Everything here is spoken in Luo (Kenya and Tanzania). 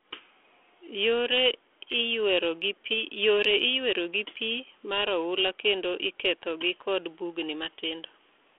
Yore iywero gi pi mar oula kendo ikethogi kod bugni matindo.